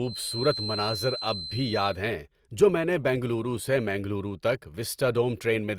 خوبصورت مناظر اب بھی یاد ہیں جو میں نے بنگلورو سے منگلورو تک وِسٹاڈوم ٹرین میں